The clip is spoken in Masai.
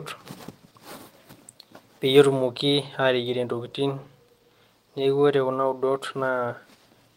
peyie etumoki ateyierie ntokiting. Neeku ore kuna udot naa